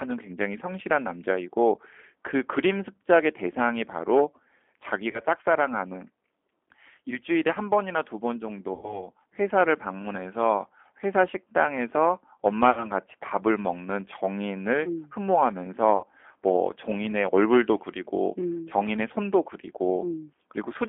하는 굉장히 성실한 남자이고 그 그림 습작의 대상이 바로 자기가 짝사랑하는 일주일에 한 번이나 두 번 정도 회사를 방문해서 회사 식당에서 엄마랑 같이 밥을 먹는 정인을 음. 흠모하면서 뭐 정인의 얼굴도 그리고 음. 정인의 손도 그리고 음. 그리고